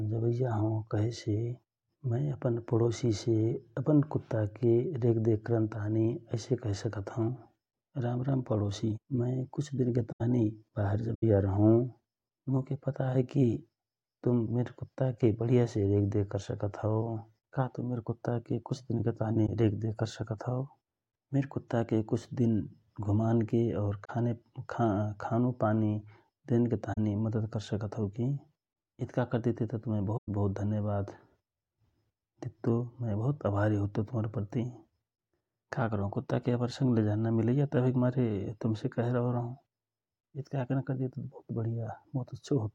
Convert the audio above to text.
जवैया हौ कहेसे मय अपन पडोसी से अपन कुत्ता के रेख देख करन ताँहि ऐसे कहे सकत हौ । राम राम पडोसी मय कुछ दिनके ताँहि बाहेर जबैया हौ । मोके पता हए कि तुम मिर कुत्ताके बढिया से रेख देख कर सकत हौ । का तुम मिर कुत्ताके कुछ दिन के ताँहि रेख देख कर सकत हौ । मिर कुत्ताके कुछ दिन घुमान के और खानके खानु पानी देनके ताँहि मद्दत कर सकत हौ कि इतका कर दे ते ता मिर तुमके बहुत बहुत धन्यवाद दित्तो मय बहुत अभारी हुइतो तुमहर प्रति का करौ कुत्ता के अपन संग लैजान नमिलैया तवहिक मारे तुम से कहेरहो रहओ इतका एकन करदेतेता बहुत अच्छो